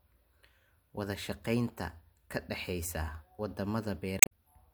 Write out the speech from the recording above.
Wadashaqeynta ka dhaxaysa wadamada